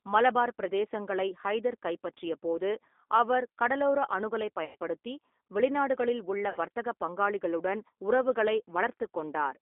மலபார் பிரதேசங்களை ஹைதர் கைப்பற்றியபோது, அவர் கடலோர அணுகலைப் பயன்படுத்தி வெளிநாடுகளில் உள்ள வர்த்தகப் பங்காளிகளுடன் உறவுகளை வளர்த்துக் கொண்டார்.